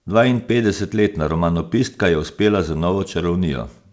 Dvainpetdesetletna romanopiska je uspela z novo čarovnijo.